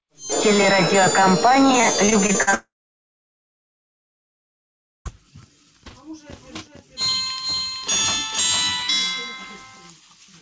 Телерадиокомпания «Любиканал»